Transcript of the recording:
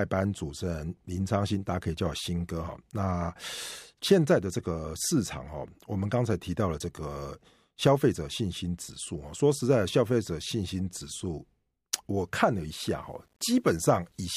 班主持人林昌新，大家可以叫我新哥哈。那现在的这个市场哈，我们刚才提到了这个消费者信心指数哈，说实在，消费者信心指数我看了一下哈，基本上以